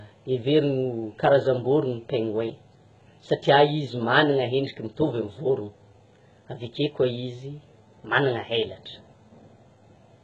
heverina ho karazam-borona i pingouins, satria izy manana hendrika mitovy amin'ny vôrono, aveke koa izy, manana helatra.